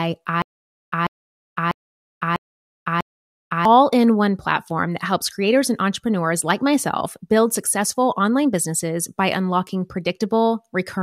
I all in one platform that helps creators and entrepreneurs like myself build successful online businesses by unlocking predictable, recurring